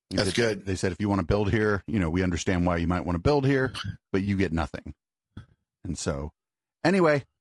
That's they, good. They said, "If you want to build here, you know, we understand why you might want to build here, but you get nothing." And so, anyway,